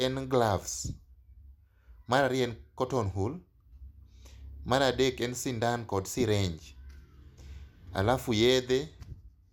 en gloves, mar ariyo en cotton wool, mar adek en sindan kod syringe halafu yedhe